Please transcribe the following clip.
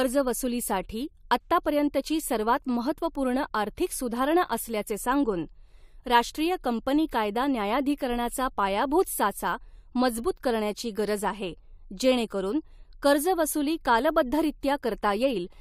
कर्ज वसुलीसाठी आत्तापर्यंतची सर्वात महत्वपूर्ण आर्थिक सुधारणा असल्याचे सांगून, राष्ट्रीय कंपनी कायदा न्यायाधिकरणाचा पायाभूत साचा मजबूत करण्याची गरज आहे, जेणेकरून, कर्जवसुली कालबद्ध रित्या करता येईल,